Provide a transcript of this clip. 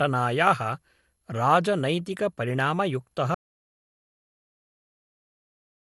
घटनाया राजनैतिकपरिणामयुक्तः प्रेरितः।